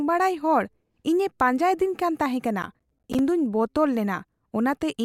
ᱵᱟᱰᱟᱭ ᱦᱚᱲ ᱤᱧᱮ ᱯᱟᱸᱡᱟᱭᱮᱫᱤᱧ ᱠᱟᱱ ᱛᱟᱦᱮᱠᱟᱱᱟ ᱾ ᱤᱧ ᱫᱚᱧ ᱵᱚᱛᱚᱨ ᱞᱮᱱᱟ ᱚᱱᱟᱛᱮ